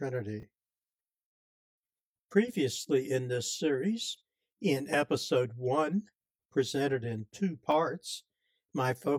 Trinity. Previously in this series, in episode 1, presented in two parts, my